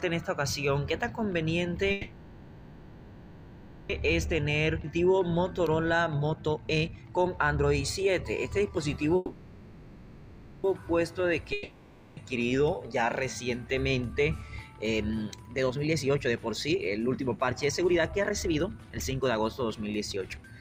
en esta ocasión qué tan conveniente es tener dispositivo Motorola Moto E con Android 7. Este dispositivo, puesto de que adquirido ya recientemente, em, de 2018 de por sí, el último parche de seguridad que ha recibido el 5 de agosto de 2018.